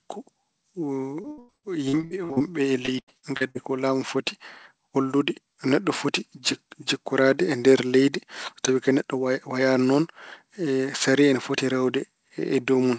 jikku yimɓe wonɓe e leydi. Ngati ko laamu foti hollude no neɗɗo foti jik- jikkoraade e nder leydi. Tawi kadi neɗɗo way- wayaani noon, sariya ene foti rewde e dow mun.